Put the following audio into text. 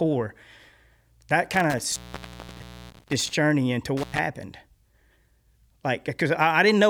core, that journey into happened. Like, because I, I, didn't know